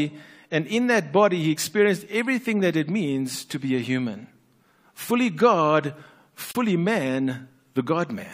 and in that body, he experienced everything that it means to be a human fully God, fully man, the God man.